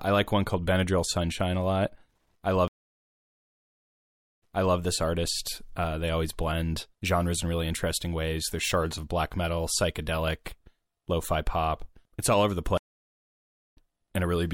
I like one called Benadryl Sunshine a lot. I love this artist. Uh, they always blend genres in really interesting ways. There's shards of black metal, psychedelic, lo fi pop. It's all over the place, in a really